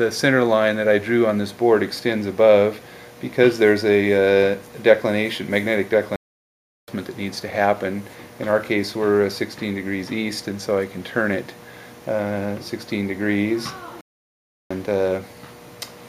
the center line that I drew on this board extends above because there's a uh, declination magnetic declination adjustment that needs to happen in our case we're 16 degrees east and so I can turn it uh, 16 degrees and uh,